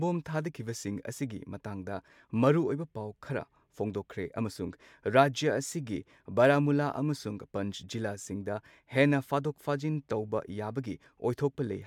Bomb ꯊꯥꯗꯈꯤꯕꯁꯤꯡ ꯑꯁꯤꯒꯤ ꯃꯇꯥꯡꯗ ꯃꯔꯨꯑꯣꯏꯕ ꯄꯥꯎ ꯈꯔ ꯐꯣꯡꯗꯣꯛꯈ꯭ꯔꯦ꯫ ꯑꯃꯁꯨꯡ ꯔꯥꯖ꯭ꯌ ꯑꯁꯤꯒꯤ ꯕꯔꯥꯃꯨꯜꯂꯥ ꯑꯃꯁꯨꯡ ꯄꯟ꯭ꯆ ꯖꯤꯂꯥꯁꯤꯡꯗ ꯍꯦꯟꯅ ꯐꯥꯗꯣꯛ ꯐꯥꯖꯤꯟ ꯇꯧꯕ ꯌꯥꯕꯒꯤ ꯑꯣꯏꯊꯣꯛꯄ ꯂꯩ